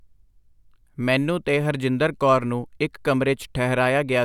ਮੈਨੂੰ ਤੇ ਹਰਜਿੰਦਰ ਕੌਰ ਨੂੰ ਇੱਕ ਕਮਰੇ 'ਚ ਠਹਿਰਾਇਆ ਗਿਆ